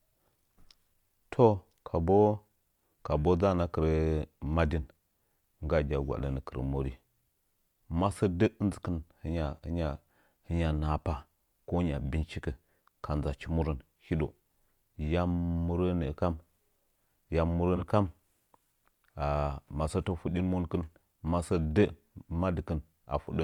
To, ma kabuu kabuu dzaanə a kɨrə madin ngga’agi a gwaɗanə a kɨrə morin. Ma sə’ə dəə ɪnzɨkɨn madɨkin hɨnya nahapa, hɨnya binchikəka ala murə yam murəə nəə kam yam murən, kam masətə wadɪ, monkɨn, a fuɗɗənə